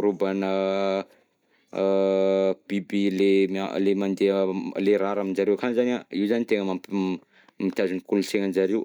mbana, biby le mia- le mandeha, le rare aminjareo akagny zany an, i zany an i zany tegna mamp- mitazona kolonsaignanjareo.